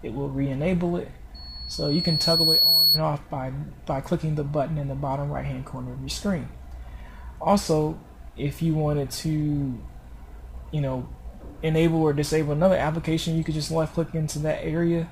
it will re-enable it. So you can toggle it on and off by, by clicking the button in the bottom right hand corner of your screen. Also, if you wanted to, you know, enable or disable another application, you could just left click into that area